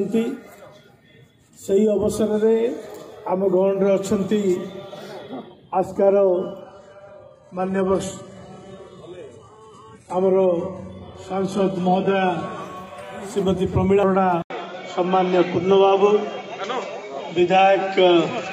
गरिसर आम गाउँड्र अन्ति आजकार मान्यवर आमर सांसद महोदया श्रीमती प्रमिलाडा सम्मान्य पूर्णबाबु विधायक